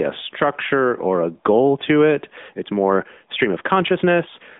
a structure or a goal to it it's more stream of consciousness